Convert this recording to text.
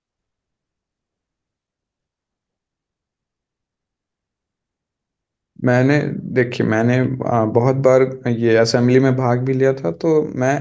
मैंने देखिए मैंने आ, बहुत बार ये असेंबली में भाग भी लिया था तो मैं